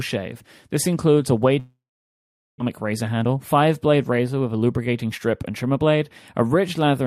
shave. This includes a weighted ergonomic razor handle, five blade razor with a lubricating strip and trimmer blade, a rich lathering